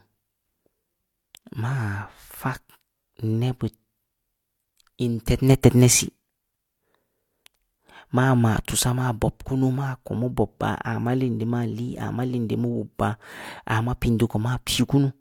maa fag nebbud in tedne-tedne sii, ma maa tuusah, ma bob kunu, maa ko mu bob ya, aah ma liin ma lii aah ma liin di mu wub ya, aah piin dii ko, maa pii kunu,